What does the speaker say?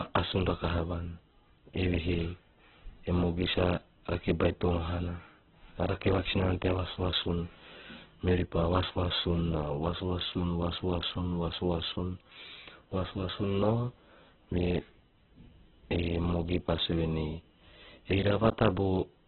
sun rakaha vuan." Eve he e moge sa rake baitono haana, na, rake vakis nana tea vasuasun. Meori pa vasuasun nao, vasuasun- vasuasun nao, me e moge pa sue voen ei, "e iravata bo